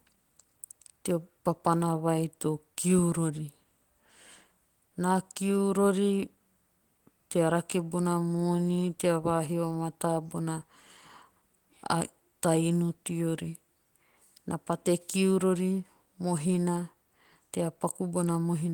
teo papana vai to kiu rori. Na koi rori tea rake bona moni tea vahio vamataa bona a taa inu teori. Na pate kiu rori tea mohina. tea paku bana mohina